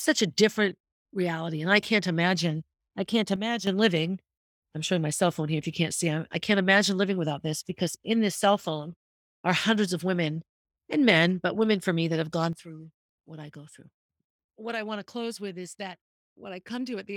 such a different reality. And I can't imagine, I can't imagine living. I'm showing my cell phone here if you can't see. I, I can't imagine living without this because in this cell phone are hundreds of women and men, but women for me that have gone through what I go through. What I want to close with is that what I come to at the